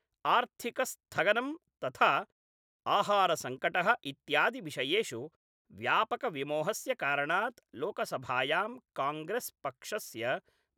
आर्थिकस्थगनम् तथा आहारसङ्कटः इत्यादिविषयेषु व्यापकविमोहस्य कारणात् लोकसभायां काङ्ग्रेस् पक्षस्य